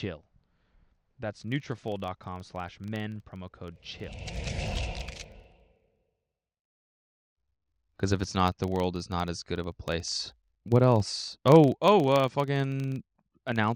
CHILL. That's Nutrafol.com slash men, promo code CHILL. Because if it's not, the world is not as good of a place. What else? Oh, oh, uh, fucking